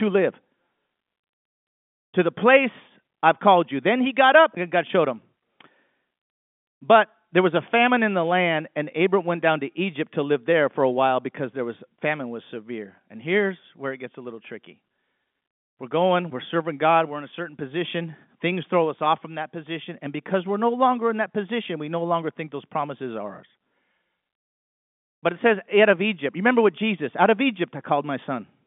to live to the place I've called you. Then he got up and God showed him. But there was a famine in the land, and Abram went down to Egypt to live there for a while because there was famine was severe. And here's where it gets a little tricky. We're going, we're serving God, we're in a certain position. Things throw us off from that position, and because we're no longer in that position, we no longer think those promises are ours. But it says, out of Egypt. You remember what Jesus, out of Egypt I called my son.